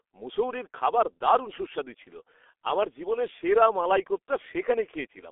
মুসৌরির খাবার দারুণ সুস্বাদু ছিল। আমার জীবনের সেরা মালাই কোপ্তা সেখানেই খেয়েছিলাম।